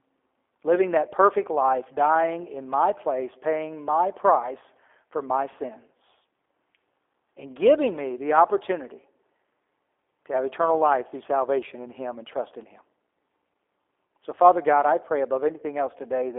Living that perfect life, dying in my place, paying my price for my sins, and giving me the opportunity to have eternal life through salvation in Him and trust in Him. So, Father God, I pray above anything else today that